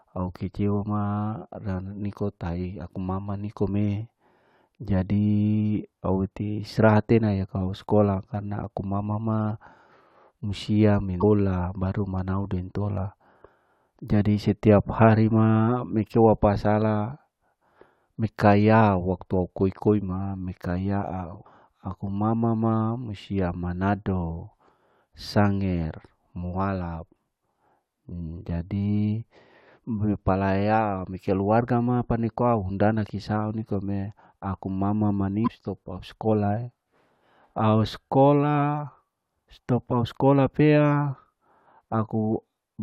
au kecewa ma rana niko tai aku mama nikome jadi au ti istrahat ena yaka au skolae karena aku mama ma musia mintola baru manau den tola jadi setiap hari ma mikeu wapasala mikayaau waktu au koi koi ma, mikayaau aku mama musia manado sange mualaf jadi mipalaeyau ni keluarga ma niko au hundana kisau nikome aku mama maninggal au stop skolae, au skola stop au skola pea aku